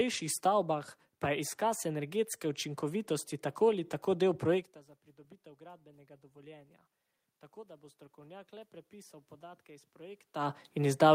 novejših stavbah pa je izkaz energetske učinkovitosti tako ali tako del projekta za pridobitev gradbenega dovoljenja, tako da bo strokovnjak le prepisal podatke iz projekta in izdal